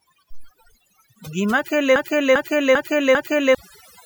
Gima kele